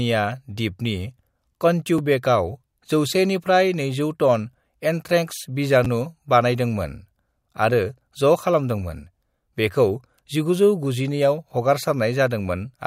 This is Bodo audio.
द्वीपनि कान्ट्यूबेकआव 100 निफ्राय 200 टन एन्थ्रेक्स बीजाणु बानायदोंमोन आरो ज' खालामदोंमोन; बेखौ 1992 आव हगारसारनाय जादोंमोन